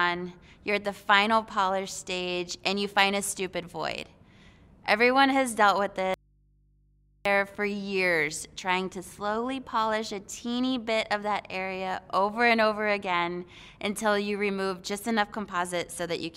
on. You're at the final polish stage and you find a stupid void. Everyone has dealt with this, there for years trying to slowly polish a teeny bit of that area over and over again until you remove just enough composite so that you